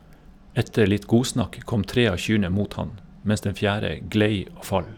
Etter litt godsnakk kom tre av kyrne mot han, mens den fjerde glei og fall.